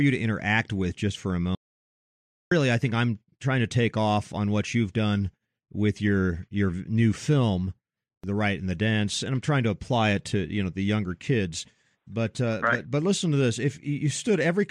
you to interact with just for a moment. really, I think I'm trying to take off on what you've done with your your new film, The Riot and the Dance, and I'm trying to apply it to you know the younger kids. But, uh, right. but but listen to this: if you stood every